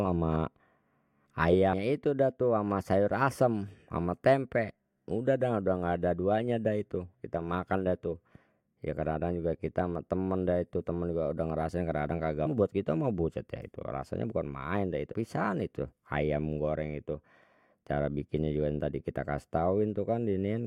ama ayamnya itu dah tuh ama sayur asem ama tempe udah dah udah enggak ada duanya dah itu kita makan deh tuh ya kadang kadang juga kita ama temen deh itu teman juga udah ngerasain kadang kagak buat kita mah buset deh itu rasanya bukan main deh itu pisan itu ayam goreng itu cara bikinnya juga yang tadi kita kasih tahuin tuh kan diiniin